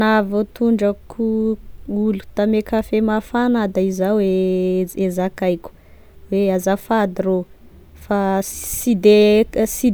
nahavoatondraka olo tame kafe mafana ah de izao e e zakaiko hoe: azafady rô fa sy de k- sy de sy